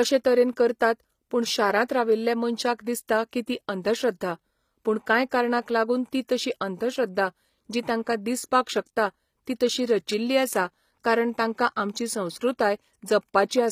तशें तरेन करतात पूण शारांत राविल्ले मनशांक दिसता की ती अंधश्रध्दा. पूण कांय कारणांक लागून ती तशी अंधश्रध्दा जी तांकां दिसपाक शकता ती तशी रचिल्ली आसात कारण तांकां आमची संस्क्रृताय जपपाची आसा